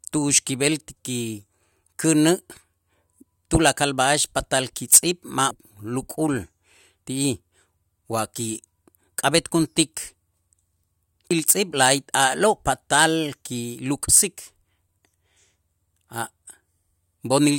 tu'ux kib'el kikänä' tulakal b'a'ax patal kitz'iib' ma' uluk'ul ti wa kik'ab'etkuntik che'il tz'iib' lay a'lo' patal kiluk'sik a' b'onil